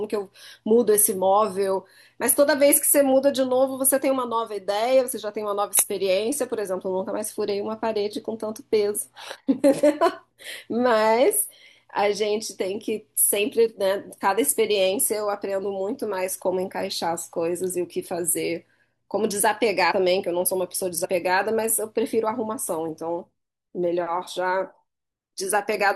que eu mudo esse móvel. Mas toda vez que você muda de novo, você tem uma nova ideia, você já tem uma nova experiência. Por exemplo, eu nunca mais furei uma parede com tanto peso. Mas a gente tem que sempre, né, cada experiência eu aprendo muito mais como encaixar as coisas e o que fazer, como desapegar também, que eu não sou uma pessoa desapegada, mas eu prefiro arrumação, então melhor já desapegar